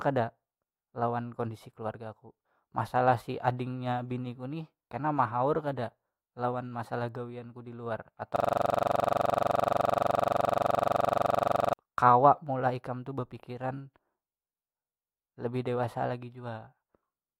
kada lawan kondisi keluargaku, masalah si adingnya biniku nih kena mahaur kada, lawan masalah gawianku diluar atau kawa meolah ikam tu bapikiran lebih dewasa lagi jua